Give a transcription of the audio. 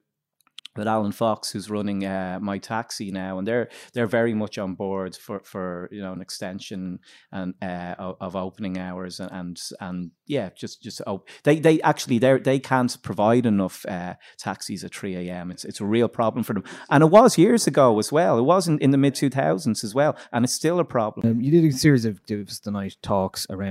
Alan Fox, who's running uh, My Taxi now, and they're they're very much on board for, for you know an extension and uh, of, opening hours and and, and yeah, just just op- they they actually they they can't provide enough uh, taxis at three a.m. It's it's a real problem for them, and it was years ago as well. It wasn't in the mid two thousands as well, and it's still a problem. Um, you did a series of Give Us the Night talks